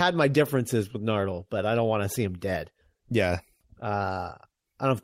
had my differences with Nardole, but I don't want to see him dead. Yeah. Uh, and of